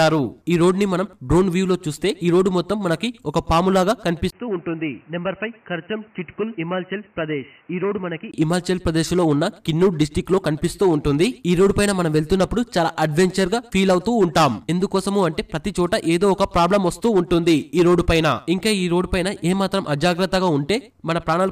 ఉంటారు ఈ రోడ్ ని మనం డ్రోన్ వ్యూ లో చూస్తే ఈ రోడ్డు మొత్తం మనకి ఒక పాములాగా కనిపిస్తూ ఉంటుంది నెంబర్ ఫైవ్ ఖర్చం చిట్కుల్ హిమాచల్ ప్రదేశ్ ఈ రోడ్ మనకి హిమాచల్ ప్రదేశ్ లో ఉన్న కిన్నూర్ డిస్టిక్ లో కనిపిస్తూ ఉంటుంది ఈ రోడ్డు పైన మనం వెళ్తున్నప్పుడు చాలా అడ్వెంచర్ గా ఫీల్ ఫీల్ అవుతూ ఉంటాం ఎందుకోసము అంటే ప్రతి చోట ఏదో ఒక ప్రాబ్లం వస్తూ ఉంటుంది ఈ రోడ్డు పైన ఇంకా ఈ రోడ్డు పైన ఏమాత్రం అజాగ్రత్తగా ఉంటే మన ప్రాణాలు